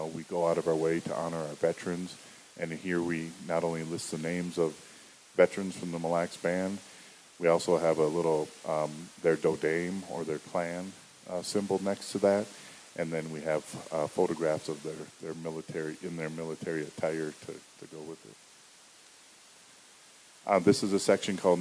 we go out of our way to honor our veterans. And here we not only list the names of veterans from the Mille Lacs Band, we also have a little, um, their dodame or their clan uh, symbol next to that. And then we have uh, photographs of their, their military, in their military attire to, to go with it. Uh, this is a section called